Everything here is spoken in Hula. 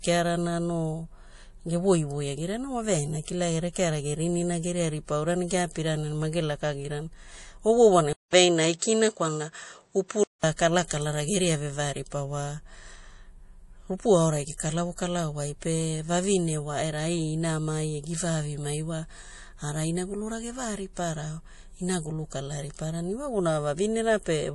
rekearana no gevoivoi agirana waveaina ana kilagia, rekeara gerinina geria ripa aura geriai ne geapirana mage lakagirana. Ovoovonai waveaina aikna kwalana upura kalakalara geria vevaripa wa rupu aorai gekalavo kalavowai pe vavine wa era ai inami givaavimai wa araa inagulura gevariparao inagulu kala ripara, iwaguna vavinera pe